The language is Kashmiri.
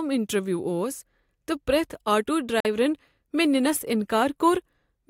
انٹرویُو اوس تہٕ پرٛیتھ آٹو ڈرٛیورن مےٚ ننس انکار کوٚر،